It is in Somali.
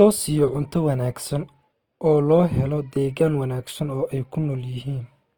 loo siiyo cunto wanaagsan oo loo helo deegaan wanaagsan oo ay ku nool yihiin.